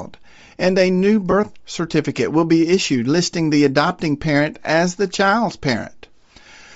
and a new birth certificate will be issued listing the adopting parent as the child's parent.